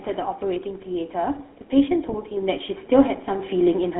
entered the operating theatre the patient told him that she still had some feeling in her